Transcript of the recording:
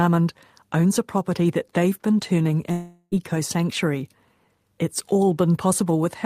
Salmond, owns a property that they've been turning eco sanctuary. It's all been possible with